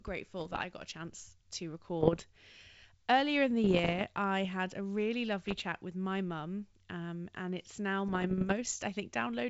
grateful that I got a chance to record. Earlier in the year, I had a really lovely chat with my mum, um, and it's now my most, I think, downloaded